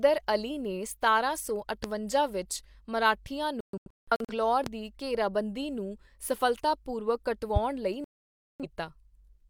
ਹੈਦਰ ਅਲੀ ਨੇ ਸਤਾਰਾਂ ਸੌ ਅਠਵੰਜਾ ਵਿੱਚ ਮਰਾਠਿਆਂ ਨੂੰ ਬੰਗਲੌਰ ਦੀ ਘੇਰਾਬੰਦੀ ਨੂੰ ਸਫ਼ਲਤਾਪੂਰਵਕ ਕਟਵਾਉਣ ਲਈ ਕੀਤਾ।